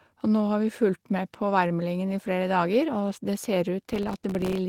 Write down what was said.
Og nå har vi fulgt med på værmeldingen i flere dager, og s det ser ut til at det blir